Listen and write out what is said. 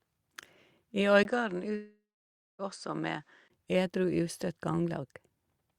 I Øygarden også med edru ustøtt ganglag.